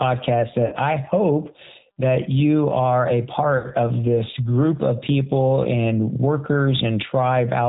podcast that I hope that you are a part of this group of people and workers and tribe out